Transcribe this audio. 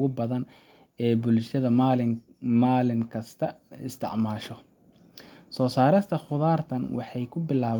badan ee bulshada maalin kasta isticmaasho. Soo saarista khudartan waxay ku bilaabataa